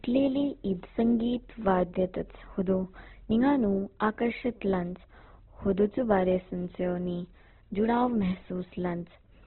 युक्लेली ईद संगीत वाद्य तच, होदो निंगानु आकर्षित लांच। होदो चू बारे सुनच्यो नि जुडाव महसूस लांच,